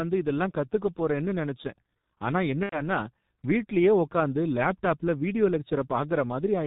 இதெல்லாம் கத்துக்கப் போறேன்னு நனச்சேன், அது என்னடான்னா வீட்லயே உக்காந்து லேப்டாப்ல வீடியோ லெக்ச்சர பார்க்கிற மாதிரி